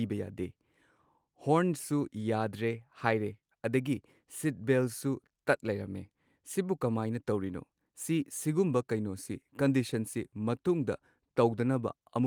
ꯄꯤꯕ ꯌꯥꯗꯦ ꯍꯣꯔꯟꯁꯨ ꯌꯥꯗ꯭ꯔꯦ ꯍꯥꯏꯔꯦ ꯑꯗꯒꯤ ꯁꯤꯠ ꯕꯦꯜꯁꯨ ꯇꯠ ꯂꯩꯔꯝꯃꯦ ꯁꯤꯕꯨ ꯀꯃꯥꯢꯅ ꯇꯧꯔꯤꯅꯣ ꯁꯤ ꯁꯤꯒꯨꯝꯕ ꯀꯩꯅꯣꯁꯤ ꯀꯟꯗꯤꯁꯟꯁꯤ ꯃꯇꯨꯡꯗ ꯇꯧꯗꯅꯕ